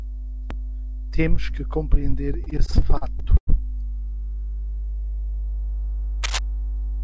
Temos que compreender esse fato.